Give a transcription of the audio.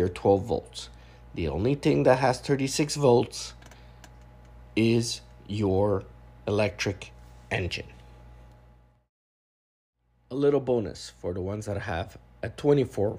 your 12 volts. The only thing that has 36 volts is your electric engine. A little bonus for the ones that have a 24